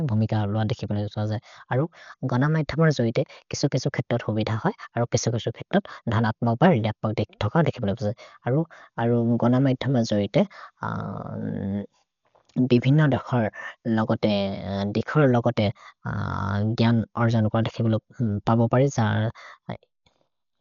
भुमिक अर्लोअ देखेबिल कोजए। अरु गन मैथमर् जोगेति किसो-किसो खेतोत् होबिध होइ, अरु किसो-किसो खेतोत् धनत्म उपर् लेपक् देख्थक देखेबिल कोजए। अरु गन मैथमर् जोगेति दिविन देखर् लोगते, देखर् लोगते ग्यन् अर्जन् कोर देखेबिल पबो पैजन्।